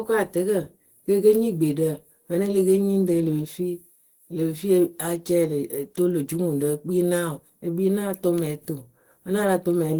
ko atɛɛkǝ ke e ke nyiŋ gbeɖǝ vǝnɨ le ke nyiŋ rɨ e le pe fii Le pe fii e a cɛɛlɩ o toolu lö juŋʊŋrǝ e kpii naawǝ ekpii naawǝ tʊ mɛɛŋ toŋ. naawǝ la tʊʊ mɛɛŋ